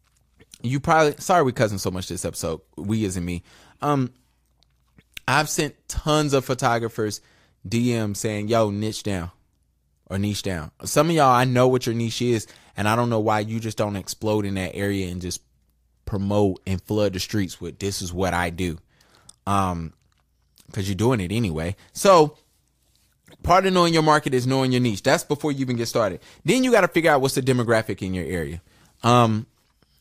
you probably sorry we cussing so much this episode. We isn't me. Um, I've sent tons of photographers DM saying, "Yo, niche down." Or niche down. Some of y'all, I know what your niche is, and I don't know why you just don't explode in that area and just promote and flood the streets with this is what I do. Um, because you're doing it anyway. So, part of knowing your market is knowing your niche. That's before you even get started. Then you got to figure out what's the demographic in your area. Um,